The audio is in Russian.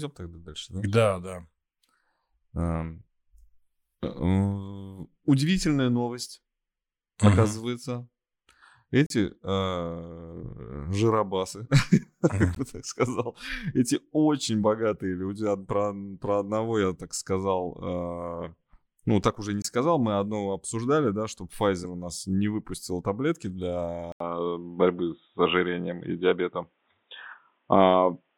тогда дальше, да? Да, да. А, удивительная новость, угу. оказывается. Эти э, жиробасы, как бы так сказал, эти очень богатые люди, про, про одного я так сказал, а, ну, так уже не сказал, мы одно обсуждали, да, чтобы Pfizer у нас не выпустила таблетки для а, борьбы с ожирением и диабетом. А,